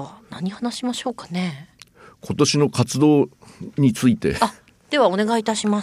あ、何話しましょうかね。今年の活動について、あ、ではお願いいたしま